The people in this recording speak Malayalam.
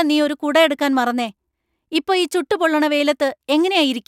നീ ഒരു കുട എടുക്കാൻ മറന്നേ ? ഇപ്പോ ഈ ചുട്ടു പൊള്ളണ വെയിലത്ത് എങ്ങനെയാ ഇരിയ്ക്ക?